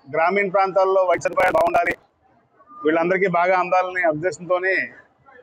గ్రామీణ ప్రాంతాల్లో వైద్య సదుపాయాలు బాగుండాలి వీళ్ళందరికీ బాగా అందాలని ఉద్దేశంతో